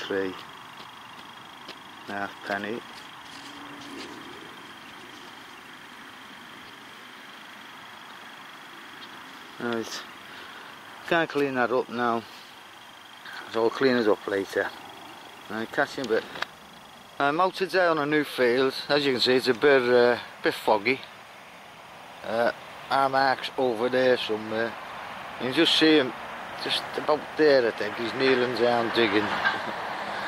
3. Half penny. Right. Can't clean that up now. So I'll clean it up later no catching but I'm out today on a new field as you can see it's a bit uh, bit foggy uh, arm over there somewhere you can just see him just about there I think he's kneeling down digging